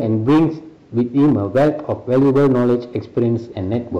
and brings with him a wealth of valuable knowledge experience and